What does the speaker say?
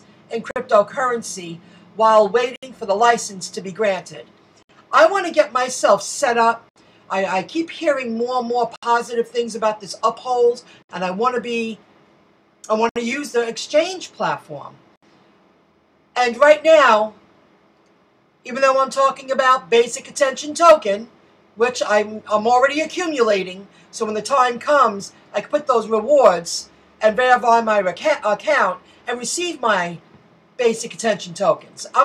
in cryptocurrency while waiting for the license to be granted. I want to get myself set up. I, I keep hearing more and more positive things about this uphold, and I want to be, I want to use the exchange platform. And right now, even though I'm talking about basic attention token, which I'm, I'm already accumulating, so when the time comes, I can put those rewards and verify my account and receive my basic attention tokens. I'm